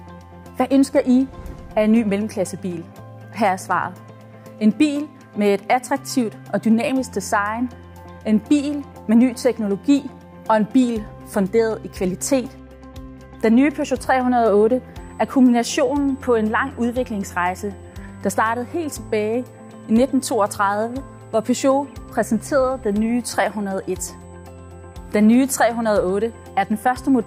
hvad ønsker I af en ny mellemklassebil? Her er svaret. En bil med et attraktivt og dynamisk design, en bil med ny teknologi og en bil funderet i kvalitet. Den nye Peugeot 308 er kulminationen på en lang udviklingsrejse, der startede helt tilbage i 1932, hvor Peugeot præsenterede den nye 301. Den nye 308 er den første